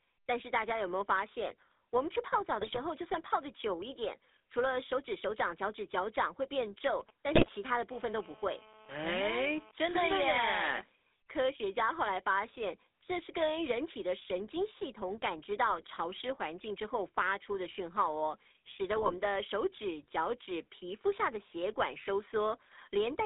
但是大家有没有发现，我们去泡澡的时候，就算泡的久一点，除了手指、手掌、脚趾、脚掌会变皱，但是其他的部分都不会。哎，真的耶！科学家后来发现，这是跟人体的神经系统感知到潮湿环境之后发出的讯号哦，使得我们的手指、脚趾皮肤下的血管收缩，连带